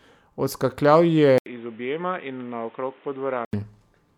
Odskakljal ji je iz objema in naokrog po dvorani.